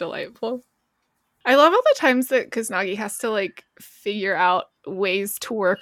delightful. I love all the times that Nagi has to like figure out ways to work